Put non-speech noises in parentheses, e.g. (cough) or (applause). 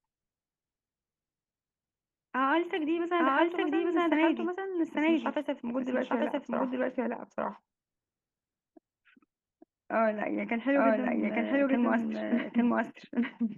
اه التك دي مثلا دخلته مثلا السنة دي بس مش عارفة لسه موجود دلوقتي ولا لأ بصراحة اه لا يعني كان حلو جدا آه، كان مؤثر (laughs)